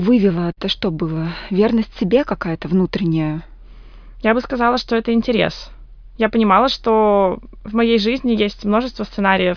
вывело, это что было? Верность себе какая-то внутренняя? Я бы сказала, что это интерес. Я понимала, что в моей жизни есть множество сценариев